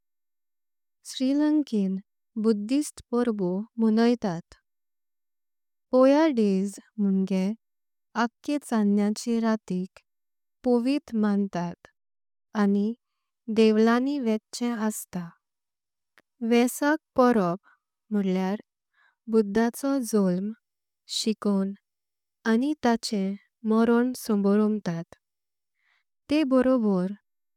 श्रीलंकन बौद्ध पर्वो मोनोइतात पया दिवस म्होंगे आखे। चन्नेआचे रातिक पवित्र मंड़तात आनी देवळांनी वेचे अस्तात। वेसाक परब म्होळ्ल्यार बुद्धाचो जोड्म शिकव्हों आनी। ताचे मरण सोमारोम्बटात ते बरोबर